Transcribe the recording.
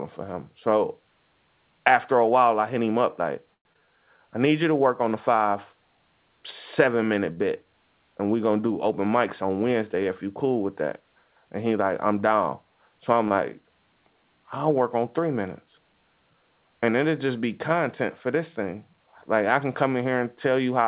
for him. So after a while, I hit him up like, I need you to work on the five, seven minute bit, and we gonna do open mics on Wednesday if you cool with that. And he like, I'm down. So I'm like, I'll work on three minutes, and it'll just be content for this thing. Like I can come in here and tell you how